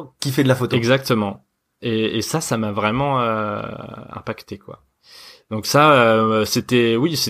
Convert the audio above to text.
qui fait de la photo. Exactement. Et, ça, ça m'a vraiment euh, impacté, quoi. Donc ça, euh, c'était, oui,